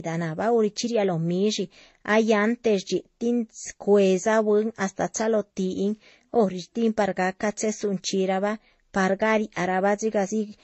nahba horichxí. riáha lóho midshí ay antes dxí tin cuédza bwín astáh chalóho tihin hor par gahcan chéhe dzunchxí raabah par gariáh rabah dxigah dzi